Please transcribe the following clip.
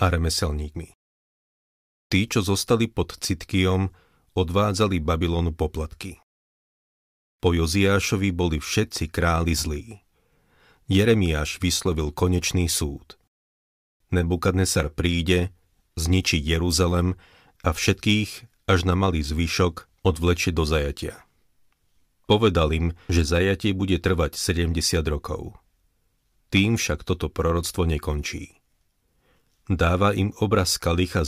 a remeselníkmi. Tí, čo zostali pod Citkiom, odvádzali Babylonu poplatky. Po Joziášovi boli všetci králi zlí. Jeremiáš vyslovil konečný súd. Nebukadnesar príde, zničí Jeruzalem a všetkých, až na malý zvyšok, odvleče do zajatia. Povedal im, že zajatie bude trvať 70 rokov. Tým však toto proroctvo nekončí. Dáva im obraz kalicha